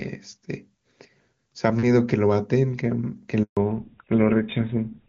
este, o sea, miedo que lo baten, que, que lo, que lo rechacen.